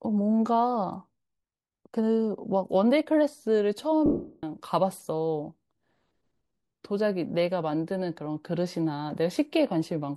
어 뭔가 그 막 원데이 클래스를 처음에 그냥 가봤어. 도자기 내가 만드는 그런 그릇이나 내가 식기에 관심이